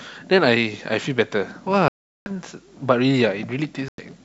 then I I feel better !wah! one but really ah it really taste like